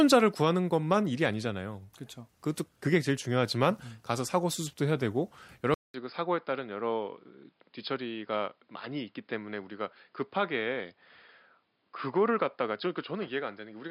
구하는 것만 일이 아니잖아요. 그렇죠. 그것도 그게 제일 중요하지만 음. 가서 사고 수습도 해야 되고 여러 가지 그 사고에 따른 여러 뒤처리가 많이 있기 때문에 우리가 급하게 그거를 갖다가 저, 그러니까 저는 이해가 안 되는 게 우리가